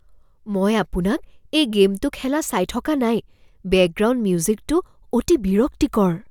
মই আপোনাক এই গে'মটো খেলা চাই থকা নাই। বেকগ্ৰাউণ্ড মিউজিকটো অতি বিৰক্তিকৰ!